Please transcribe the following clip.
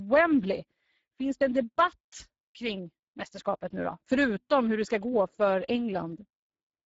Wembley. Finns det en debatt kring mästerskapet nu då? Förutom hur det ska gå för England